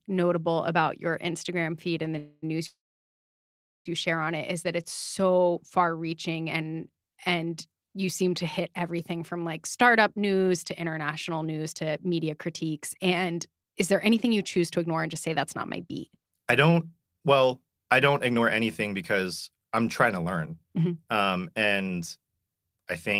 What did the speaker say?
notable about your Instagram feed and the news you share on it is that it's so far reaching and and you seem to hit everything from like startup news to international news to media critiques and is there anything you choose to ignore and just say that's not my beat? I don't well, I don't ignore anything because I'm trying to learn. Mm-hmm. Um, and I